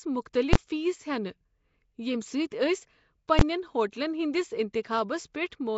مختلف فیس ہٮ۪نہٕ، ییٚمہ سۭتۍ أسۍ پننین ہوٹلن ہنٛدس انتخابس پٮ۪ٹھ